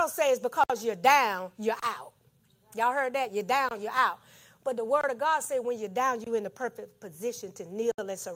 says because you're down, you're out. Y'all heard that? You're down, you're out. But the word of God said when you're down, you're in the perfect position to kneel and